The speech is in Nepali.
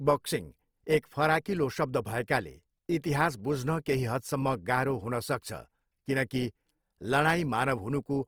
किकबक्सिङ एक फराकिलो शब्द भएकाले, इतिहास बुझ्न केही हदसम्म गाह्रो हुन सक्छ, किनकि लडाइँ मानव हुनुको